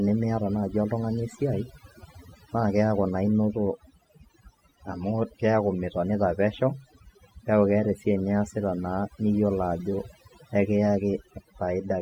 tenimiata naaji oltung'ani esiai naake eeku naa inoto amu keeku mitonita pesho, keeku keeta esiai niyasita naa niyolo ajo kekiyaki faida